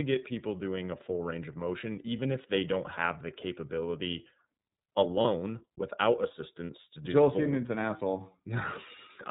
get people doing a full range of motion, even if they don't have the capability alone without assistance to do. Joel Seedman's an asshole.